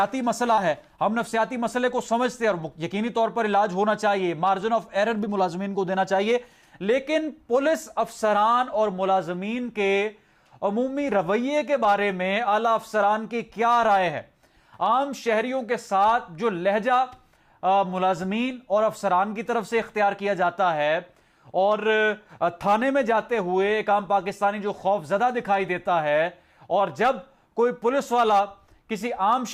मसला है हम नफसियाती मसले को समझते हैं और यकीनी तौर पर इलाज होना चाहिए मार्जिन ऑफ एरर भी मुलाजमीन को देना चाहिए लेकिन पुलिस अफसरान और मुलाजमीन के अमूमी रवैये के बारे में आला अफसरान की क्या राय है आम शहरियों के साथ जो लहजा मुलाजमीन और अफसरान की तरफ से इख्तियार किया जाता है और थाने में जाते हुए एक आम पाकिस्तानी जो खौफजदा दिखाई देता है और जब कोई पुलिस वाला किसी आम